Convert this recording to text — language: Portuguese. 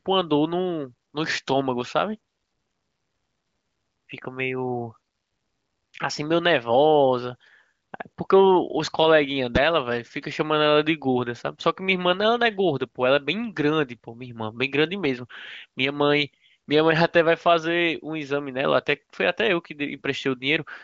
um andor no... no estômago, sabe? Fica meio assim, meio nervosa. Porque o- os coleguinhas dela, velho, fica chamando ela de gorda, sabe? Só que minha irmã, ela não é gorda, pô. Ela é bem grande, pô, minha irmã. Bem grande mesmo. Minha mãe... Minha mãe até vai fazer um exame nela. Até, foi até eu que de- emprestei o dinheiro,